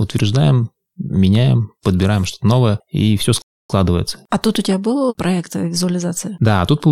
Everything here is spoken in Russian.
утверждаем, меняем, подбираем что-то новое, и все складывается. А тут у тебя был проект визуализации? Да, тут